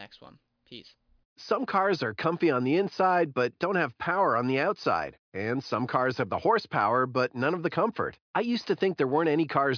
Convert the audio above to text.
next one. Peace. Some cars are comfy on the inside, but don't have power on the outside. And some cars have the horsepower, but none of the comfort. I used to think there weren't any cars